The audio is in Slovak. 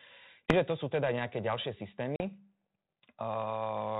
Čiže to sú teda nejaké ďalšie systémy, uh,